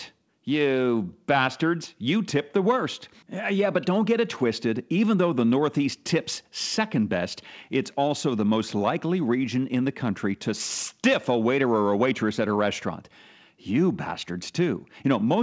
you bastards, you tip the worst. Uh, yeah, but don't get it twisted. Even though the Northeast tips second best, it's also the most likely region in the country to stiff a waiter or a waitress at a restaurant. You bastards, too. You know, most